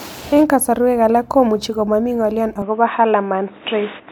Eng' kasarwek alak komuchi komami ng'olyo akopo Hallermann Streiff